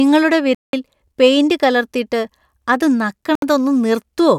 നിങ്ങളുടെ വിരലിൽ പെയിന്‍റ് കലർത്തിട്ട് അത് നക്കണത് ഒന്ന് നിർത്തോ.